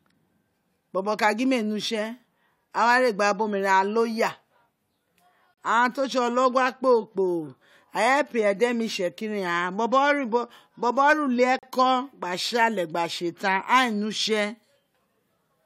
bobo ka gin mee ne utse aghan ma re gba ra bo omere aghan gba leyal aghan to tse ologua kporo kporo aghan help edema itsekiri ghan bobo re bobo ne ulieko gba tsale gba tse tab aghan ee ne utse